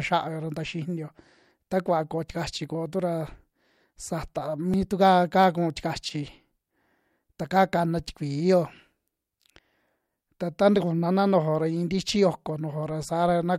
xia'ao ra nta xiniyo ta kuva koo tikachi kootu ra sata mitu kaa kuu tikachi ta kaa kana tikui'o, ta taa tukuna nuju'o ra iin ntichi yoko nujuo ra saa ra na